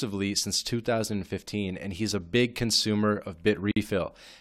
since 2015, and he's a big consumer of Bitrefill.